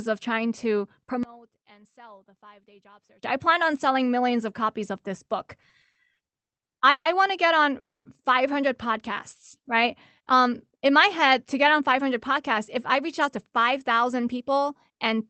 of trying to promote and sell the five day job search. I plan on selling millions of copies of this book. I want to get on 500 podcasts, right? Um, in my head, to get on 500 podcasts, if I reach out to 5,000 people and